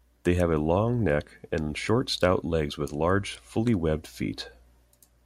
They have a long neck and short stout legs with large, fully webbed feet.